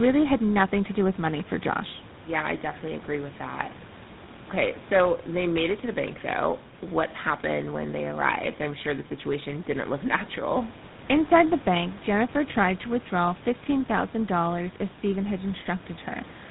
really had nothing to do with money for Josh. Yeah, I definitely agree with that. Okay, so they made it to the bank though. What happened when they arrived? I'm sure the situation didn't look natural. Inside the bank, Jennifer tried to withdraw $15,000 as Stephen had instructed her,